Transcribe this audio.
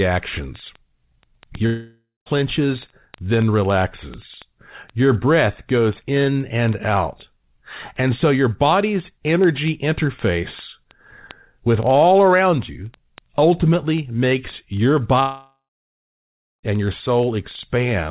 reactions. Your clenches, then relaxes. Your breath goes in and out. And so your body's energy interface with all around you ultimately makes your and your soul expand